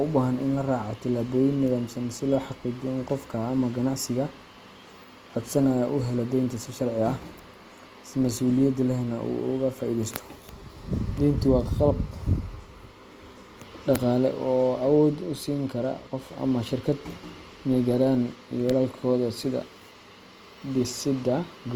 u baahan in la raaco tillaabooyin nidaamsan si loo xaqiijiyo in qofka ama ganacsiga codsanaya uu helo deynta si sharci ah, si mas’uuliyad lehna uu uga faa’iideysto. Deyntu waa qalab dhaqaale oo awood u siin kara qof ama shirkad in ay gaaraan yoolalkooda sida dhisidda